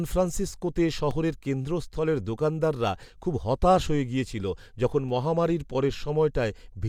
ফ্রান্সিসকোতে শহরের কেন্দ্রস্থলের দোকানদাররা খুব হতাশ হয়ে গেছিলো যখন মহামারীর পরের সময়টায়